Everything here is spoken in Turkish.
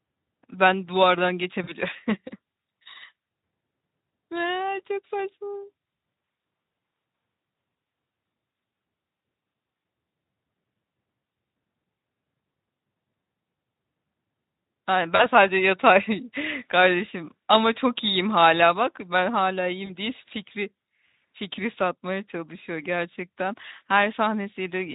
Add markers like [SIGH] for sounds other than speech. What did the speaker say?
Ben duvardan geçebiliyorum. [LAUGHS] Eee, Çok saçma. Ay, sadece yatay [LAUGHS] kardeşim. Ama çok iyiyim hala bak. Ben hala iyiyim diye fikri fikri satmaya çalışıyor gerçekten. Her sahnesiyle